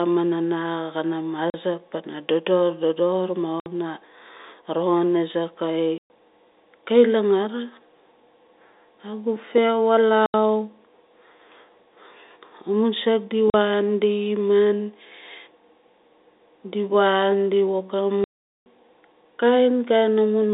maah nana kana mazik pana dodor dodor maah kawit naa roxin azaak kaiyi kaiyi langaar nagu fehwalau amun saak di waan himaan di waan di woking amun kainkain amun